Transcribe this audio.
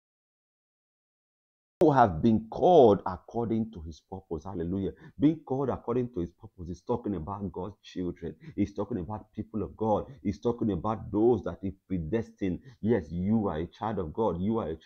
have been called according to his purpose. Hallelujah. Being called according to his purpose is talking about God's children. He's talking about people of God. He's talking about those that he predestined. Yes, you are a child of God. You are a